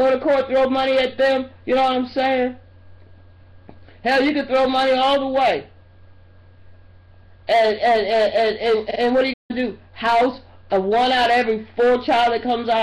Go to court. Throw money at them. You know what I'm saying? Hell, you can throw money all the way. And and and and, and, and what are you do? House a one out of every four child that comes out